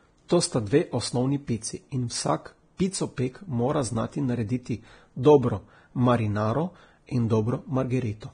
To sta dve osnovni pici in vsak picopek mora znati narediti dobro marinaro in dobro margerito.